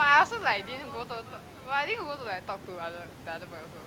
I also like didn't go to talk but I didn't go to like talk to the other the other boy also